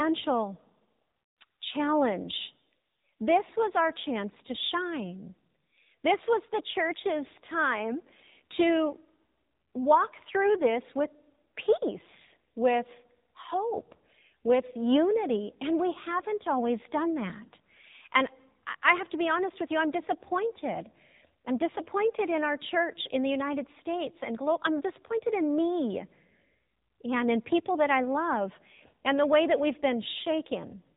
financial challenge, this was our chance to shine. This was the church's time to walk through this with peace, with hope, with unity, and we haven't always done that. And I have to be honest with you, I'm disappointed. I'm disappointed in our church in the United States and global. I'm disappointed in me and in people that I love and the way that we've been shaken